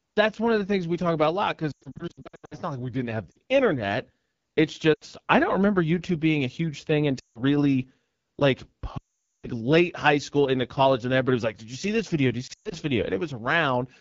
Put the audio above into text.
that's one of the things we talk about a lot because for producer Butters and I, it's not like we didn't have the internet. It's just, I don't remember YouTube being a huge thing until really like post, late high school into college. And everybody was like, did you see this video? Did you see this video? And it was around.